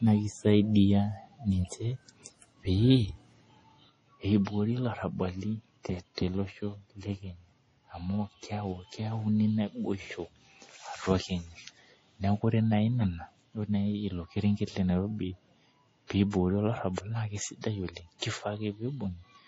naa kisaidia ninche peyie, eiboori, ilarabali tolosho le Kenya, amu, keeku keyauni naboisho atua Kenya, neeku ore naaji Nena ilo kerenket le nairobi, pee iboori olarabal naa kisidai oleng. kifaa ake